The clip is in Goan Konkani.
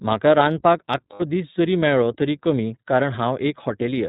म्हाका रांदपाक आख्खो दीस जरी मेळ्ळो तरी कमी, कारण हांव एक हॉटेलियर .